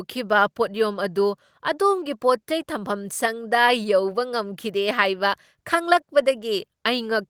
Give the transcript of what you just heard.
ꯍꯟꯗꯣꯛꯈꯤꯕ ꯄꯣꯠꯌꯣꯝ ꯑꯗꯨ ꯑꯗꯣꯝꯒꯤ ꯄꯣꯠꯆꯩ ꯊꯝꯐꯝꯁꯪꯗ ꯌꯧꯕ ꯉꯝꯈꯤꯗꯦ ꯍꯥꯏꯕ ꯈꯪꯂꯛꯄꯗꯒꯤ ꯑꯩ ꯉꯛꯈꯤ